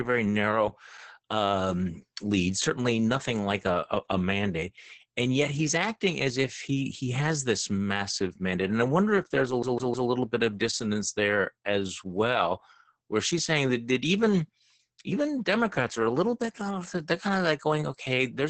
very narrow um, lead, certainly nothing like a, a, a mandate and yet he's acting as if he he has this massive mandate and i wonder if there's a little bit of dissonance there as well where she's saying that, that even even Democrats are a little bit uh, they're kind of like going, okay, there's